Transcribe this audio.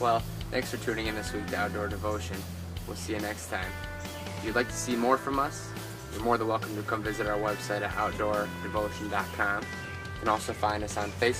Well, thanks for tuning in this week to Outdoor Devotion. We'll see you next time. If you'd like to see more from us, you're more than welcome to come visit our website at outdoordevotion.com. You can also find us on Facebook,